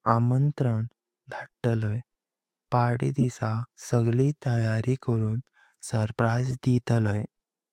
आमंत्रण धांतालय। पार्टी दिसा सगली तयारी करून सरप्राइस दीतालय।